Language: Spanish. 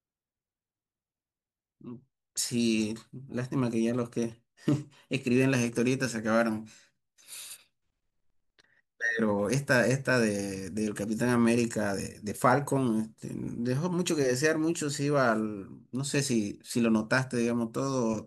Sí, lástima que ya los que escriben las historietas se acabaron. Pero esta, esta de, del Capitán América de, de Falcon, este, dejó mucho que desear, mucho se iba al, no sé si, si lo notaste, digamos, todo,